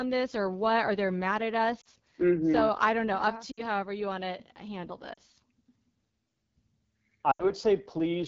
this or what, or they're mad at us. Mm-hmm. So I don't know. Yeah. Up to however, you want to handle this. I would say please